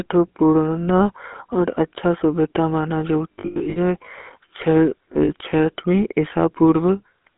ପୁରୋନା ଔର ଅଚ୍ଛା ସୁଵଯତା ମାନା ଜାଓ ଥୁଲା। ଯେ ଛେର୍ଟମୀ ଇସାପୂର୍ଵ